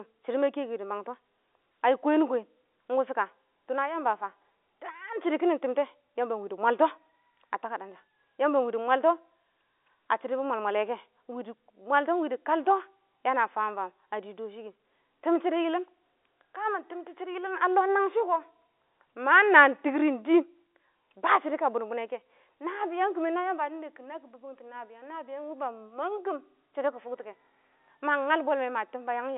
mɪn shɪdɔ ma kɛ kɪ dɪ mangtɔ, aɪ kween kween, ɪng wʊshɔ ka tuna yamba fa a daan shɪdɔ kɪ nɪ tɪmtɛ yamba ɪng wɪ dɪ mwaltɔ a takadan sha, yamba ɪng wɪ dɪ mwaltɔ a shɪdo bɪ mwal mwalɛ kɛ ɪng wɪ dɪ kaltɔ yana faam faam a dɪ dɔ shɪ kɪ, tɪm shɪdɔ yɪlɪn ka mɪ tɪm tɔ shɪdɔ yɪlɪm a lɔ nangshɪ kɔ, ma naan tikir rɪ ɪng dɪɪn ba shɪdɔ ka bʊnbʊnɛ kɛ nabɪyang kɪmɛ na yamba dɪ nebkim kɪ bɪbangtʊ, nabɪyang, nabɪ yang wɪ ba mangkɪn shɪdɔ kɪ fʊktɔ kɛ, ma ngal bwɛlmɛ ma fʊ ba yangɪn